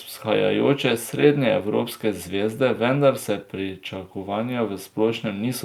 vzhajajoče srednjeevropske zvezde, vendar se pričakovanja v splošnem niso